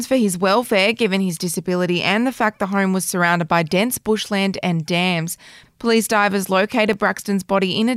for his welfare given his disability and the fact the home was surrounded by dense bushland and dams. Police divers located Braxton's body in a